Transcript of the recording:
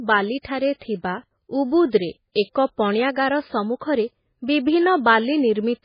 ବାଲିଠାରେ ଥିବା ଉବୁଦ୍‌ରେ ଏକ ପଣ୍ୟାଗାର ସମ୍ମୁଖରେ ବିଭିନ୍ନ ବାଲି ନିର୍ମିତ